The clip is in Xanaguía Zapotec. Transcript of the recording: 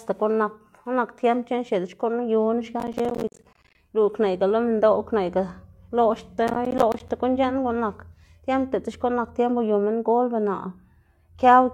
guꞌn nak guꞌn nak tiemb c̲h̲eꞌn xneꞌ xkuꞌn yuná xka ix̱ewidz, luꞌ kwneꞌga lo minndoꞌ kwneꞌga iloꞌxdtá iloꞌxdtá guꞌn c̲h̲eꞌn guꞌn nak tiemb diꞌltsa xkun nak tiemb uyu minngol ber naꞌ këwu